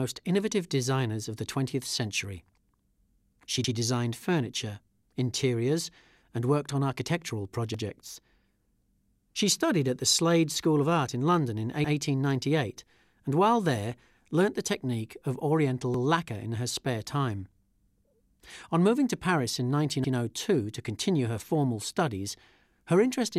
most innovative designers of the 20th century. She designed furniture, interiors, and worked on architectural projects. She studied at the Slade School of Art in London in 1898, and while there, learnt the technique of oriental lacquer in her spare time. On moving to Paris in 1902 to continue her formal studies, her interest